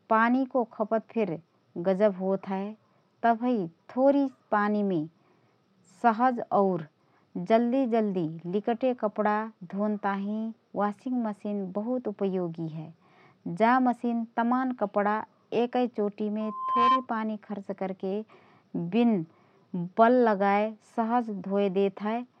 पानीको खपत फिर गजब होतहए । तबही थोरी पानीमे सहज और जल्दी जल्दी लिकटे कपडा धोन ताहिँ वाशिङ मसिन बहुतए उपयोगी हए । जा मसिन तमान कपडा एकए चोटीमे थोरी पानी खर्च करके बिना बल लगाए सहजए धोएदेत हए ।